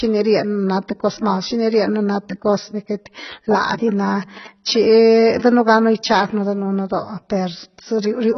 xini rieñnu na th cos mal, xini rieñnu na th cos ni queity ládi na chi danuganu gichagnu danunu dó per zë, riu, riu